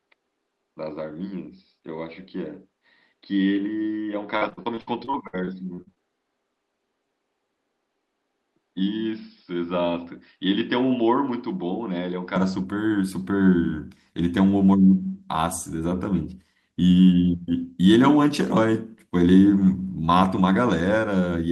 das arminhas, eu acho que é. Que ele é um cara totalmente controverso, né? Isso, exato. E ele tem um humor muito bom, né? Ele é um cara super, super. Ele tem um humor muito ácido, exatamente. E, e e ele é um anti-herói. Tipo, ele mata uma galera e